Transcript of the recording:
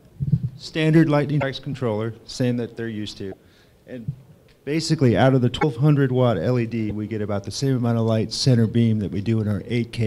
Standard lightning strikes controller, same that they're used to. And Basically, out of the 1200 watt LED, we get about the same amount of light center beam that we do in our 8K